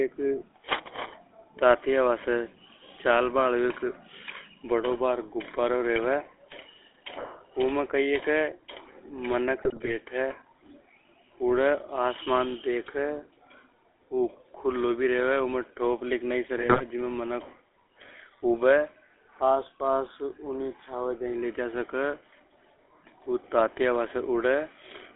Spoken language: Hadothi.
एक ताती हवा से चाल बा हालों गुब्बारों रेवे। उमें कई हे के मनक बैठे मनक उड़े आसमान देखे। ऊ खुल्लो भी रेवे उमें थोपली के नई से रेवे। ऊनिये छावे जा ही ले जा सके ऊ ताती हवा से उड़े